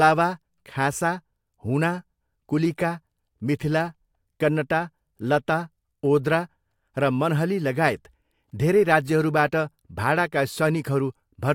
मलावा, खासा, हुना, कुलिका, मिथिला, कन्रटा, लता, ओद्रा र मनहली लगायत धेरै राज्यहरूबाट भाडाका सैनिकहरू